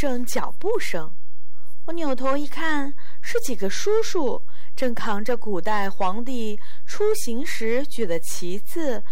阵脚步声。我扭头一看，是几个叔叔正扛着古代皇帝出行时举的旗子